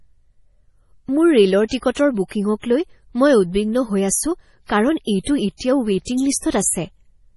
মোৰ ৰে'লৰ টিকটৰ বুকিঙক লৈ মই উদ্বিগ্ন হৈ আছো কাৰণ এইটো এতিয়াও ৱে'টিং লিষ্টত আছে।